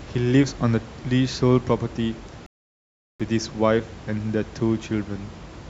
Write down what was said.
he lives on the leasehold property with his wife and their two children